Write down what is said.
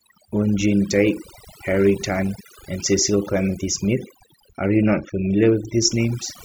Oon Jin Teik Henry Tan and Cecil Clementi Smith Are YOU not familiar with These Names